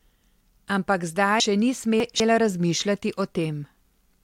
Ampak zdaj še ni smela razmišljati o tem.